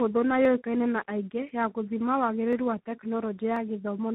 hũthũ na yũĩkaine na aingĩ ya gũthima wagĩrĩru wa Tekinoronjĩ ya Gĩthomo